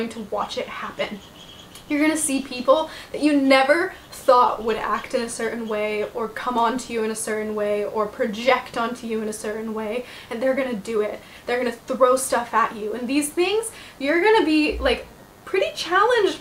to watch it happen. You're gonna see people that you never thought would act in a certain way or come onto you in a certain way or project onto you in a certain way and they're gonna do it. They're gonna throw stuff at you and these things you're gonna be like pretty challenged